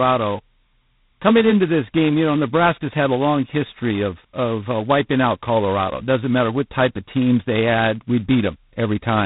Colorado. Coming into this game, you know Nebraska's had a long history of of uh, wiping out Colorado. Doesn't matter what type of teams they had, we beat them every time.